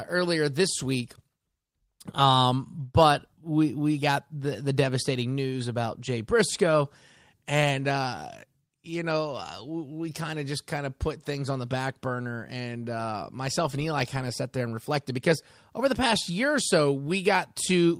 earlier this week. Um, but we we got the the devastating news about Jay Briscoe, and uh, you know, uh, we kind of just kind of put things on the back burner. And uh, myself and Eli kind of sat there and reflected because over the past year or so, we got to